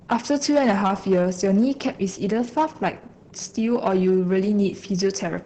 after two and a half years your knee cap is either tough like steel or you really need physiotherapy